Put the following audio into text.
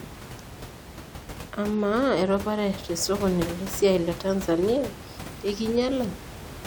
Ama ,eropare tesokoni lesiai te Tanzania ikinyala?